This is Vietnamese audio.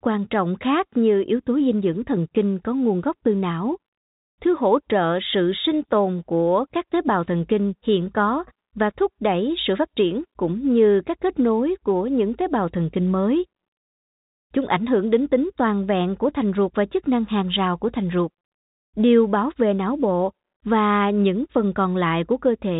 quan trọng khác như yếu tố dinh dưỡng thần kinh có nguồn gốc từ não, thứ hỗ trợ sự sinh tồn của các tế bào thần kinh hiện có và thúc đẩy sự phát triển cũng như các kết nối của những tế bào thần kinh mới. Chúng ảnh hưởng đến tính toàn vẹn của thành ruột và chức năng hàng rào của thành ruột, điều bảo vệ não bộ và những phần còn lại của cơ thể